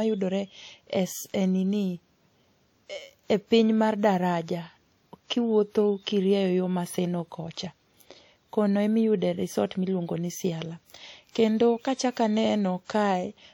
mayudore e e nini. E piny mar Daraja kiwuotho kirieyo yo Maseno kocha. Kono ema iyude resort ma iluongo ni Ciala. Kendo kachak aneno kae,